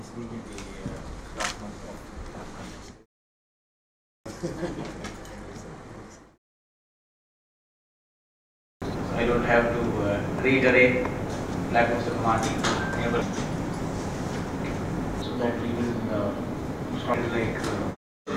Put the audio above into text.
I don't have to uh, reiterate lack of the commanding So that we will uh, sort like uh,